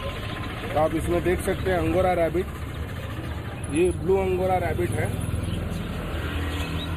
तो आप इसमें देख सकते हैं अंगोरा रैबिट ये ब्लू अंगोरा रैबिट है